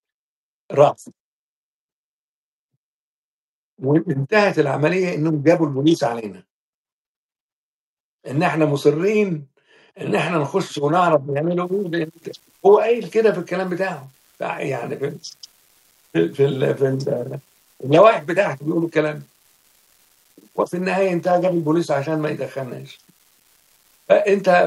رافض وانتهت العمليه انهم جابوا البوليس علينا ان احنا مصرين ان احنا نخش ونعرف بيعملوا ايه هو قايل كده في الكلام بتاعه يعني في في في اللوائح بتاعته بيقولوا الكلام وفي النهايه انتهى جاب البوليس عشان ما يدخلناش فانت في